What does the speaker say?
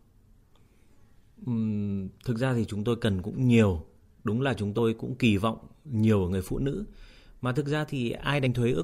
uhm, thực ra thì chúng tôi cần cũng nhiều đúng là chúng tôi cũng kỳ vọng nhiều ở người phụ nữ mà thực ra thì ai đánh thuế ước